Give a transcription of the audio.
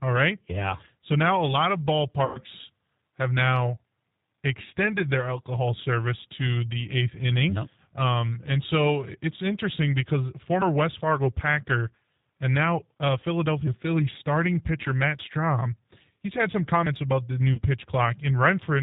All right. Yeah. So now a lot of ballparks have now extended their alcohol service to the eighth inning. Yep. Um, and so it's interesting because former West Fargo Packer and now uh, Philadelphia Phillies starting pitcher Matt Strahm, he's had some comments about the new pitch clock in reference